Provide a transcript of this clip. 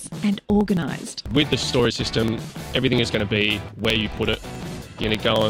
and organised. With the storage system, everything is going to be where you put it you're going to go on